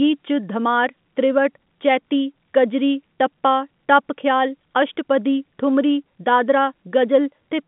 च धमार, त्रिवट, चैती, कजरी, टप्पा, टप ख्याल, अश्टपदी, ठुमरी, दादरा, गजल ते